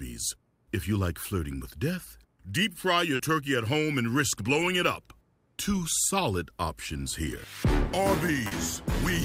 Arby's. If you like flirting with death, deep fry your turkey at home and risk blowing it up. Two solid options here. Arby's, we have